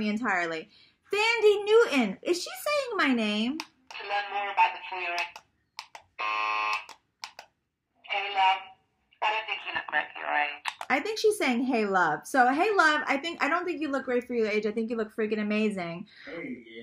me entirely. Thandie Newton, is she saying my name? To learn more about the four-year-old I think she's saying, "Hey, love." So, "Hey, love," I think I don't think you look great for your age. I think you look freaking amazing. Hey,